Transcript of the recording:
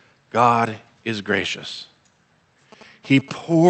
God is gracious. He pours